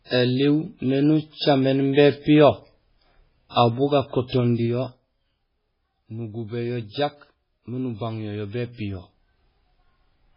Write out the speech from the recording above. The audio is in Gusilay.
Elihu néni ujaméén imbi épiyo, aw bo gakotondi yo, nugubéén yo jaak miin ubang yo, yo bépiyo